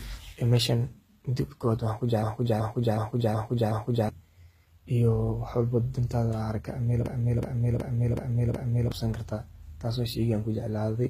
Meshan mida kobad waxan kujeclade iyo wax walbo dantana haraka mel ad kuqabsan karta taas way sheygan kujeclaaday